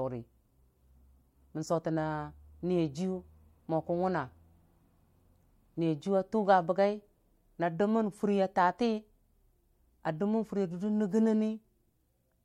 jaure mən sotənna niiyajiiyu mo kən wʊna, nii yajiiyʊ a kʊga bəgai na dəmmən furəya taatii, a dəmmən furəya dudə nɨnggənni